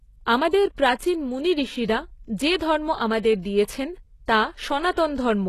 আমাদের প্রাচীন মুনি ঋষিরা যে ধর্ম আমাদের দিয়েছেন তা সনাতন ধর্ম।